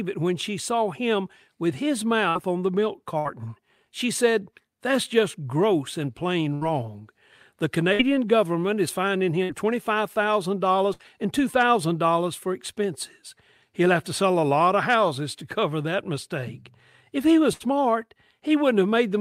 it when she saw him with his mouth on the milk carton. She said, That's just gross and plain wrong. The Canadian government is fining him $25,000 and $2,000 for expenses. He'll have to sell a lot of houses to cover that mistake. If he was smart, he wouldn't have made the